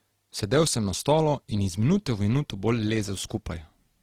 Sedel sam na stolu in iz minute v minuto bolj lezel skupaj.